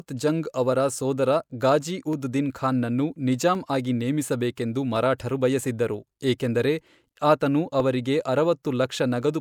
ಜಂಗ್ ಅವರ ಸೋದರ ಗಾಜಿ ಉದ್ ದಿನ್ ಖಾನ್ನನ್ನು ನಿಜಾಂ ಆಗಿ ನೇಮಿಸಬೇಕೆಂದು ಮರಾಠರು ಬಯಸಿದ್ದರು, ಏಕೆಂದರೆ ಆತನು ಅವರಿಗೆ ಅರವತ್ತು ಲಕ್ಷ